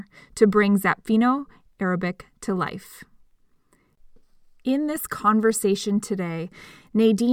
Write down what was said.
to bring Zapfino Arabic to life. In this conversation today, Nadine